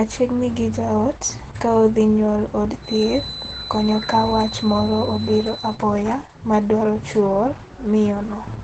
machiegni gi jaot ka odhi nyuol od thieth konyo ka wach moro obiro apoya (aruya) ma dwaro chuor miyono.